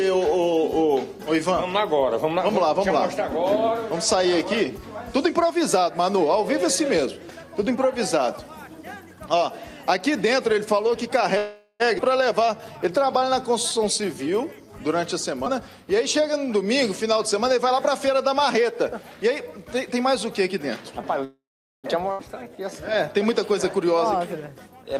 ô, ô, ô, ô, Ivan? Vamos agora, vamos lá. Vamos lá, vamos lá. Agora. Vamos sair aqui. Tudo improvisado, Manu. Ao vivo é assim mesmo. Tudo improvisado. Ó, aqui dentro ele falou que carrega para levar. Ele trabalha na construção civil, durante a semana. E aí chega no domingo, final de semana, ele vai lá para Feira da Marreta. E aí tem, tem, mais o que aqui dentro? Rapaz, eu te, mostrar aqui. essa É, tem muita coisa curiosa aqui. É